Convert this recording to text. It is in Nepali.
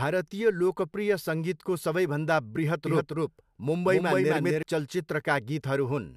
भारतीय लोकप्रिय सङ्गीतको सबैभन्दा बृहत् रूप मुम्बईमा निर्मित चलचित्रका गीतहरू हुन्।